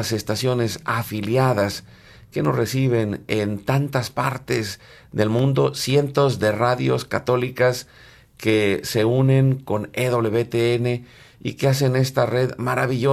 estaciones afiliadas que nos reciben en tantas partes del mundo, cientos de radios católicas que se unen con EWTN y que hacen esta red maravillosa,